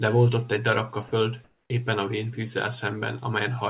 De volt ott egy darabka föld, éppen a vén fűzzel szemben, amelyen